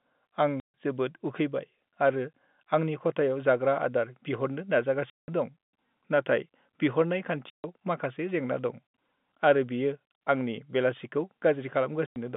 आं जोबोद उखैबाय आरो आंनि खथायाव जाग्रा आदार बिहरनो नाजागासिनो दं, नाथाय बिहरनाय खान्थियाव माखासे जेंना दं, आरो बेयो आंनि बेलासिखौ गाज्रि खालामगासिनो